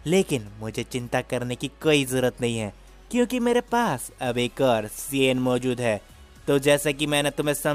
लेकिन मुझे चिंता करने की कोई ज़रूरत नहीं है क्योंकि मेरे पास अब एक और सी मौजूद है तो जैसा कि मैंने तुम्हें